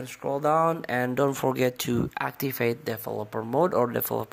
scroll down and don't forget to activate developer mode or developer